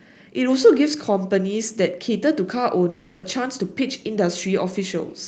it also gives companies that cater to car owners chance to pitch industry officials